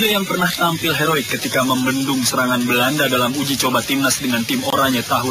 yang pernah tampil heroik ketika membendung serangan Belanda dalam uji coba timnas dengan tim oranye tahun